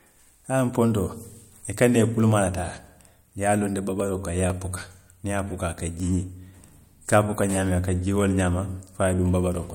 I ye a loŋ pontoo, i ka nee kulimaa le taa, i ye a loondi babaree kaŋ i ye puka niŋ i ye a puka a ka jii le, i ka a puka ñaamiŋ, a ka jii wo le ñaama, fo a ye duñaa babaree